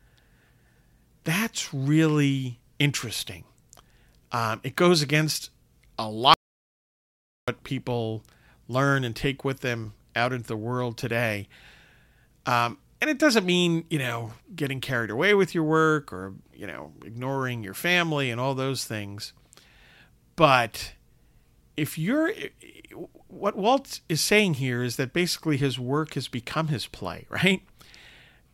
That's really interesting. Um, it goes against a lot what people learn and take with them out into the world today. Um, and it doesn't mean, you know, getting carried away with your work or, you know, ignoring your family and all those things. But if you're what Walt is saying here is that basically his work has become his play, right?